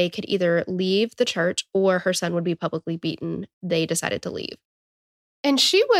could either leave the church or her son would be publicly beaten. They decided to leave. And she